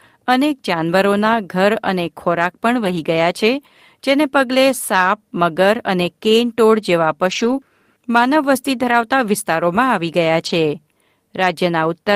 અનેક જાનવરોના ઘર અને ખોરાક પણ વહી ગયા છે જેને પગલે સાપ મગર અને કેન ટોળ જેવા પશુ માનવ વસ્તી ધરાવતા વિસ્તારોમાં આવી ગયા છે રાજ્યના